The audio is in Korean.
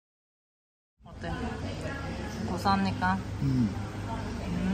어때? 고소합니까? 음.